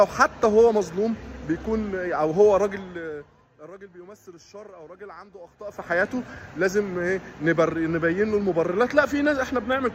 لو حتى هو مظلوم بيكون او هو راجل الراجل بيمثل الشر او راجل عنده اخطاء في حياته لازم ايه نبر نبين له المبررات لا في ناس احنا بنعمل